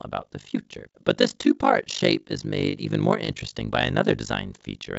about the future. But this two part shape is made even more interesting by another design feature,